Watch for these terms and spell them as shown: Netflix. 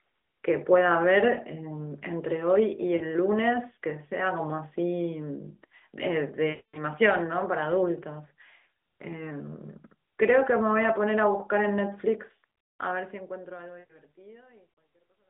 que pueda ver eh, entre hoy y el lunes que sea como así eh, de animación, ¿no? Para adultos. Em, creo que me voy a poner a buscar en Netflix a ver si encuentro algo divertido y cualquier cosa